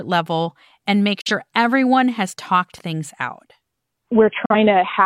level, and make sure everyone has talked things out we're trying to have